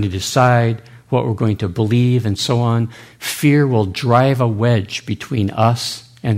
to decide, what we're going to believe, and so on, fear will drive a wedge between us and